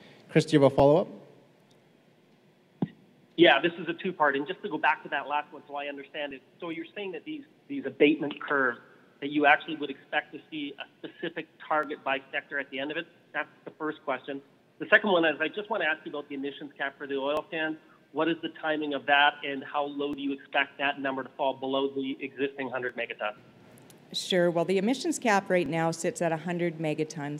Chris, do you have a follow up? Yeah, this is a two part. And just to go back to that last one so I understand it. So you're saying that these, these abatement curves, that you actually would expect to see a specific target by sector at the end of it? That's the first question. The second one is I just want to ask you about the emissions cap for the oil sands. What is the timing of that, and how low do you expect that number to fall below the existing 100 megatons? Sure. Well, the emissions cap right now sits at 100 megatons